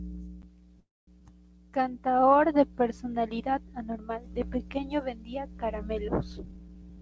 Cantaor de personalidad anormal, de pequeño vendía caramelos.